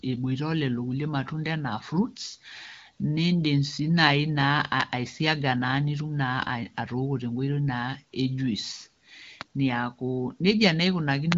eboito olelo matunda anaa fruits, nindim sii nai aisiaga niok naa tenkoitoi e juice . Niaku nejia naa ikunakinoi